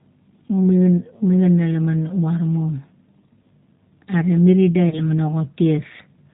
miga, migana la waramo. Are miridai laman ogor ties,